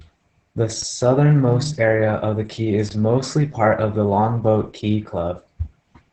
The southernmost area of the key is mostly part of the Longboat Key Club.